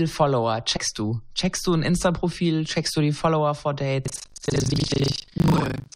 Follower, checkst du? Checkst du ein Insta-Profil? Checkst du die Follower vor Dates? Ist dir das wichtig? Null.